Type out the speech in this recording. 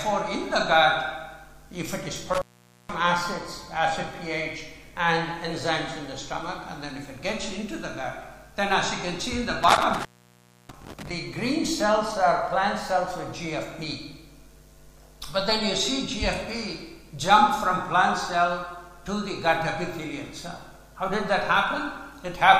therefore, in the gut, if it is acids, acid pH, and enzymes in the stomach, and then if it gets into the gut, then as you can see in the the green cells are plant cells with GFP. But then you see GFP jump from plant cell to the gut epithelial cell. How did that happen? It happens